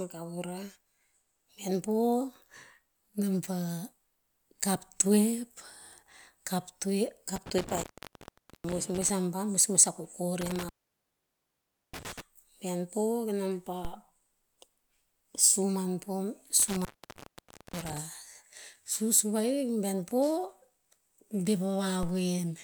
a kavura. Behaen po, nom pa, kap toep, kap toe- kap aban moesmoes a kokori Behaen po kenom pah, su man po- Susu vahik behaen po, de pa vavoen.